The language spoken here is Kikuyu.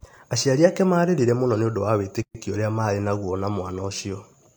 Aciari ake marĩrire mũno nĩ ũndũ wa wĩtkio ũrĩa marĩ naguo na mwana ũcio.